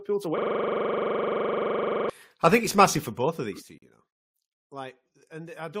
Liverpool to win. I think it's massive for both of these two, you know. Like, and I don't